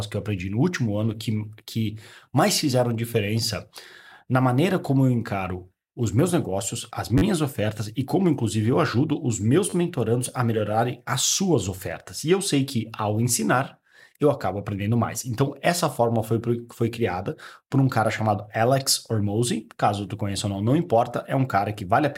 que eu aprendi no último ano que, que mais fizeram diferença na maneira como eu encaro os meus negócios, as minhas ofertas e como, inclusive, eu ajudo os meus mentorandos a melhorarem as suas ofertas. E eu sei que ao ensinar, eu acabo aprendendo mais. Então, essa fórmula foi, foi criada por um cara chamado Alex Hormozzi, caso tu conheça ou não, não importa, é um cara que vale a